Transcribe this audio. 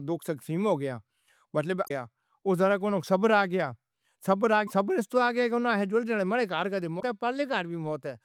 دُکھ ہو گیا۔ مطلب گیا۔ اوہ ذرا کوئی صبر آ گیا۔ صبر آ صبر آ گیا دے اندر جھولتے ہوئے مرے۔ گھر دا پہلے گھر وی موت ہے۔